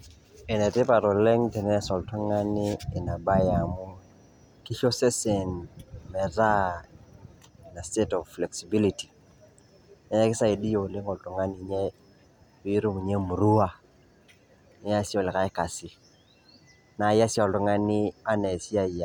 enetipat oleng' tenees oltung'ani enabae amu kisho osesen metaa set of responsibilities pee itum emuruna niyasie likae kasi